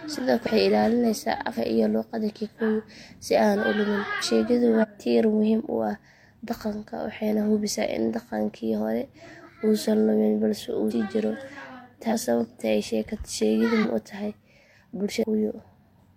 Sidoo waxay ilaalinaysaa iyo luqadda kikuyu si aanu u lumin. sheegiddu tiir muhiim u ah dhaqanka waxayna hubisaa in dhaqankii hore uusan lumin balse uu sii jiro. waa sababta ay sheekad sheegiddu u tahay bulshada kikuyu.